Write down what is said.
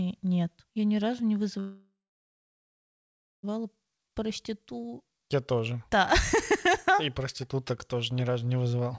нет? Я ни разу не вызывала проститу... Я тоже. Да. И проституток тоже ни разу не вызывал.